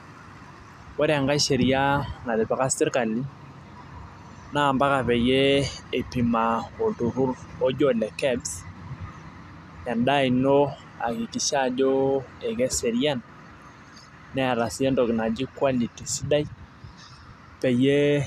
ore enkae Sheria natipika sirkali naa mpaka peyie eipima olturur oji ole kebs edaa ino ayakikisha ajo ekeserian. neeta sii entoki naji quality ,sidai. peyie